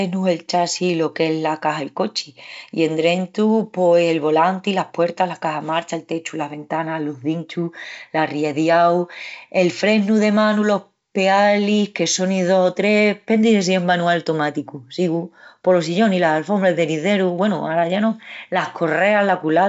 fresnus, el chasi i lo que es la caxa'l cochi. I endrentu pos el volanti, las puertas, la caxa marchas, el techu, las ventanas, los cinchus, l'arradiu, el fresnu de manu, los pealis, que sonin dos o tres pendi si es manual o automáticu. Sigu? Pos los sillonis, las alfombras, el cenizeru, güenu, ara ya no, las correas, la culata,